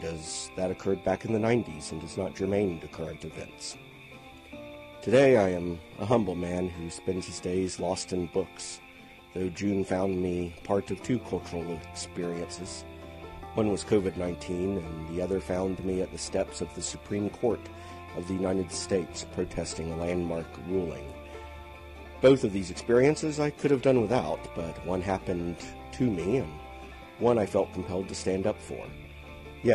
as that occurred back in the 90s and is not germane to current events. Today I am a humble man who spends his days lost in books, though June found me part of two cultural experiences. One was COVID 19, and the other found me at the steps of the Supreme Court of the United States protesting a landmark ruling. Both of these experiences I could have done without, but one happened to me and one I felt compelled to stand up for.